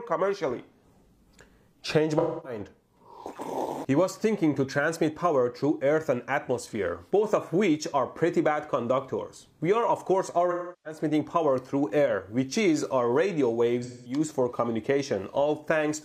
commercially. Change my mind. He was thinking to transmit power through Earth and atmosphere, both of which are pretty bad conductors. We are of course already transmitting power through air, which is our radio waves use for communication, all thanks to